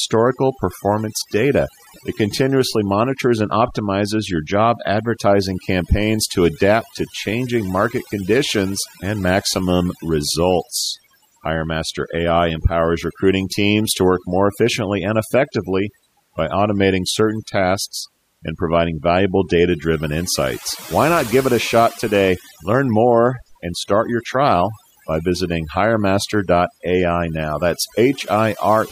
historical performance data. It continuously monitors and optimizes your job advertising campaigns to adapt to changing market conditions and maximum results. HireMaster AI empowers recruiting teams to work more efficiently and effectively by automating certain tasks and providing valuable data driven insights. Why not give it a shot today? Learn more and start your trial by visiting hiremaster.ai now. That's H I R